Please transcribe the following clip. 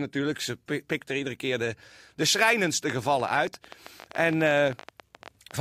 natuurlijk. Ze pikt er iedere keer de, de schrijnendste gevallen uit. En eh,